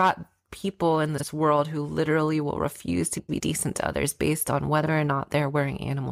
got people in this world who literally will refuse to be decent to others based on whether or not they're wearing animal